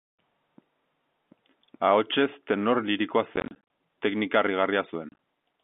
Ahotsez tenor lirikoa zen; teknika harrigarria zuen.